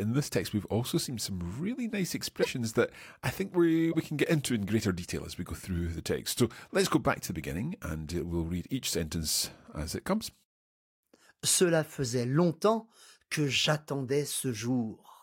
in this text, we've also seen some really nice expressions that I think we, we can get into in greater detail as we go through the text. So let's go back to the beginning and we'll read each sentence as it comes. Cela faisait longtemps que j'attendais ce jour.